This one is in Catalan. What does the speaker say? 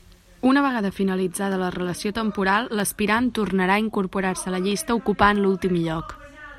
Una vegada finalitzada la relació temporal, l'aspirant tornarà a incorporar-se a la llista, ocupant l'últim lloc.